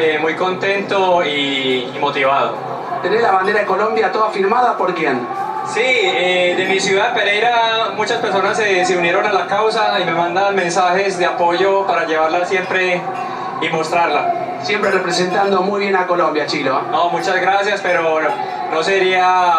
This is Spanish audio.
eh, muy contento y, motivado. Tenés la bandera de Colombia toda firmada por quién? Sí, eh, de mi ciudad Pereira muchas personas se, se unieron a la causa y me mandan mensajes de apoyo para llevarla siempre y mostrarla. Siempre representando muy bien a Colombia, Chilo. No, muchas gracias, pero no sería